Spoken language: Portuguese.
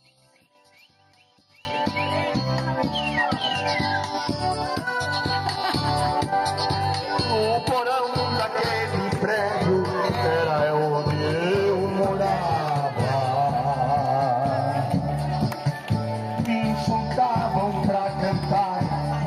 Thank